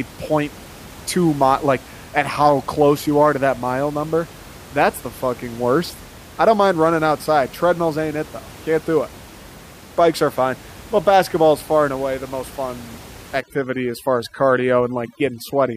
point two mile, like at how close you are to that mile number. That's the fucking worst. I don't mind running outside. Treadmills ain't it though. Can't do it. Bikes are fine, but basketball is far and away the most fun activity as far as cardio and like getting sweaty